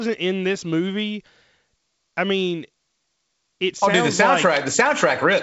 in this movie, I mean, it sounds oh, dude, the soundtrack like, the soundtrack rips,